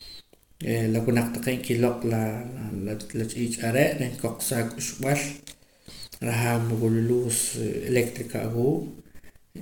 la winaq taqee' nkiloq' laa la la ch'ich' are' reh nkoqsaa k'uxb'al rajaam wula luus eléctrica awuu'